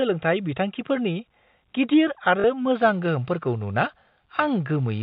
सोलोंथाइ बिथांखिफोरनि गिदिर आरो मोजां गोहोमफोरखौ नुना आं गोमोयो।